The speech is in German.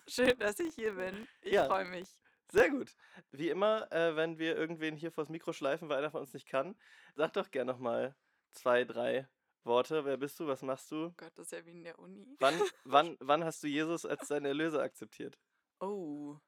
Schön, dass ich hier bin. Ich ja. freue mich. Sehr gut. Wie immer, äh, wenn wir irgendwen hier vors Mikro schleifen, weil einer von uns nicht kann, sag doch gerne nochmal zwei, drei Worte. Wer bist du? Was machst du? Oh Gott, das ist ja wie in der Uni. Wann, wann, wann hast du Jesus als deinen Erlöser akzeptiert? Oh,